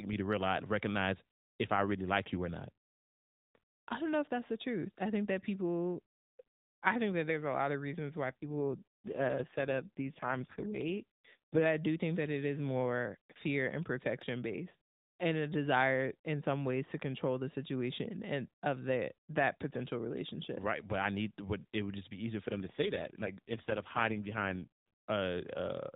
me to realize recognize if i really like you or not i don't know if that's the truth i think that people i think that there's a lot of reasons why people uh, set up these times to wait, but I do think that it is more fear and protection based and a desire in some ways to control the situation and of the that potential relationship. Right, but I need would it would just be easier for them to say that like instead of hiding behind a, a